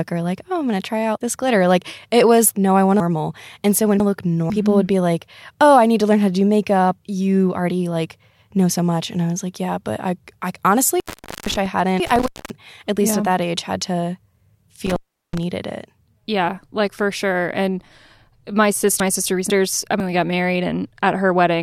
or like, oh, I'm going to try out this glitter. Like it was, no, I want to look normal. And so when mm-hmm. people would mm-hmm. be like, oh, I need to learn how to do makeup, you already like, know so much and i was like yeah but i, I honestly hadn't at least yeah. at that age had to feel needed it yeah like for sure and my sister's uh, my sister recently got married and at her wedding